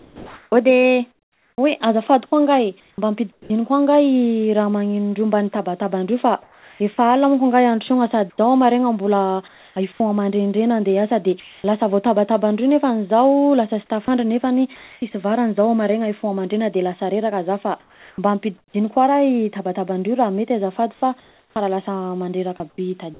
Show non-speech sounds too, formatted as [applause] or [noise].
aody e! _x000D_ Oy! _x000D_ Azafady koa ngah e, mba ampidimpidino koa ngahy e raha magnegnondreo mban'ny tabatabandreo fa efa alina monko ingahy andro toagna sady zaho amaraina mbola [hesitation] hifoha amandraindraigna andeha hiasa de lasa voatabatabandreo nefany zaho lasa sy tafandry nefany sisy varany zaho amaraigna hifoha mandraigna de lasa reraka zah fa mba ampidimpidigno koe raha i tabatabandreo raha mety azafady fa karaha lasa mandreraka be hitady